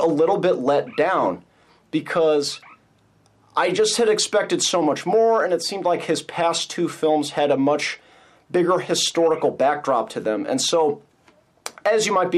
a little bit let down because I just had expected so much more, and it seemed like his past two films had a much bigger historical backdrop to them. And so as you might be